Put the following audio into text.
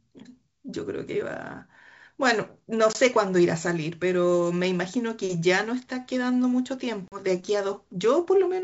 Yo creo que va. Bueno, no sé cuándo irá a salir, pero me imagino que ya no está quedando mucho tiempo. De aquí a dos, yo por lo menos